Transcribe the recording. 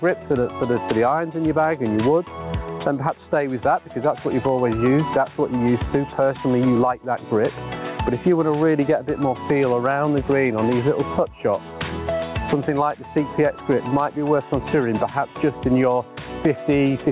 grip for the, for, the, for the irons in your bag and your woods, then perhaps stay with that because that's what you've always used, that's what you're used to. Personally, you like that grip. But if you want to really get a bit more feel around the green on these little touch shots, something like the CPX grip might be worth considering perhaps just in your 50,